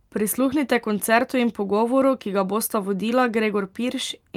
Prisluhnite koncertu in pogovoru, ki ga bosta vodila Gregor Pirš